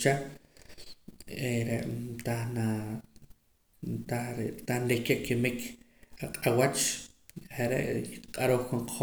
cha eere' ntah na ntah re' ntah nrika akimik aq'awach je're' q'arooj koon qahoj